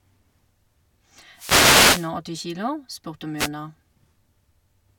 Er du under åtti kilo, spurte Myrna.